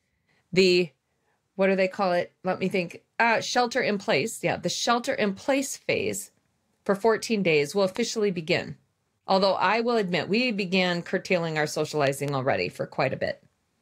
the what do they call it? Let me think. Uh, shelter in place. Yeah, the shelter in place phase for 14 days will officially begin. Although I will admit, we began curtailing our socializing already for quite a bit.